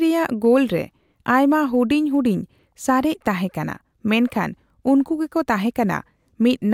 ᱨᱮᱭᱟᱜ ᱜᱳᱞ ᱨᱮ ᱟᱭᱢᱟ ᱦᱩᱰᱤᱧᱼᱦᱩᱰᱤᱧ ᱥᱟᱨᱮᱡ ᱛᱟᱦᱮᱸᱠᱟᱱᱟ, ᱢᱮᱱᱠᱷᱟᱱ ᱩᱱᱠᱩ ᱜᱮᱠᱚ ᱛᱟᱦᱮᱸᱠᱟᱱᱟ ᱢᱤᱫ